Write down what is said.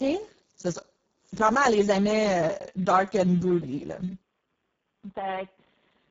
C'est ça. Clairement, elle les aimait euh, dark and broody. Là. Fait que